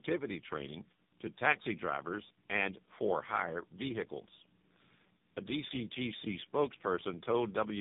sensitivity training to taxi drivers and for hire vehicles. A DCTC spokesperson told